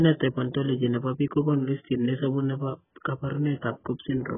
Phenotype Ontology ne po biik kokonu listit nesubu ne po kaabarunetap Cobb Syndrome.